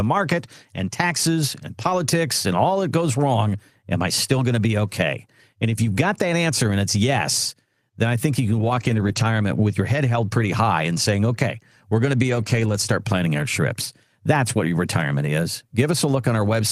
market and taxes and politics and all that goes wrong, am I still going to be okay? And if you've got that answer and it's yes, then I think you can walk into retirement with your head held pretty high and saying, okay, we're going to be okay. Let's start planning our trips. That's what your retirement is. Give us a look on our website.